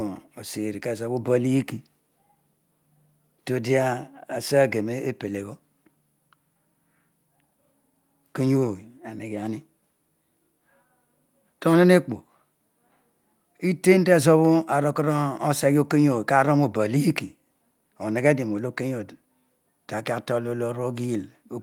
rooseri kobo aliki todi asegene odi epele bho okeyooy anegtuahi tohoh ekpo iten tezobho oseghe okeyooy karol oba liiki oheghedio roolo okeyooy takiadol olo ori oghil